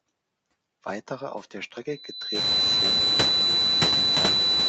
Weitere auf der Strecke gedrehte Szenen wurden für den fertigen Film